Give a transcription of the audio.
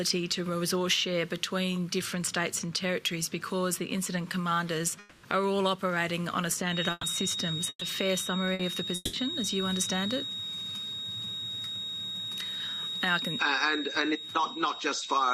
ability to resource share between different states and territories because the incident commanders are all operating on a standardised system. Is that a fair summary of the position, as you understand it? Now I can. Uh, and and it's not not just fire